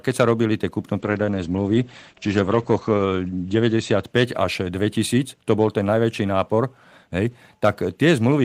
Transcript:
keď sa robili tie kupno-predajné zmluvy, čiže v rokoch 95 až 2000, to bol ten najväčší nápor, Hej, tak tie zmluvy,